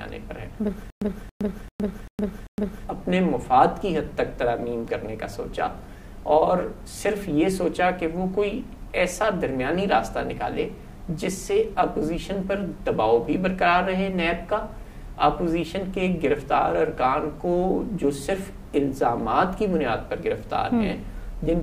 آنے پر ہے اپنے مفاد کی حد تک ترامیم کرنے کا سوچا اور صرف یہ سوچا کہ وہ کوئی ایسا درمیانی راستہ نکالے جس سے اپوزیشن پر دباؤ بھی برقرار رہے نیب کا اپوزیشن کے گرفتار ارکان کو جو صرف الزامات کی بنیاد پر گرفتار ہیں جن